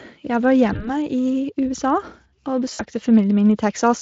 Jeg var hjemme i USA og besøkte familien min i Texas.